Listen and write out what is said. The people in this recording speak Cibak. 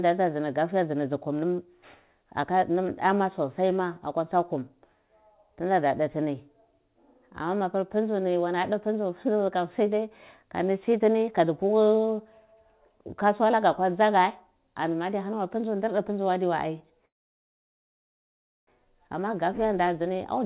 Inda ni dzni gajiyani dzu kum nam da sosai ma akwa ntsa kum ndi ndi ana dhu tini ama mapir punazu ni wanna dhu phundzu pundzai sai dae kandi tsdini kandi na ndeh kasuwa lago akwa dzagher mai ndir dhu pundzu ahdi wu ai ama gajiya da auda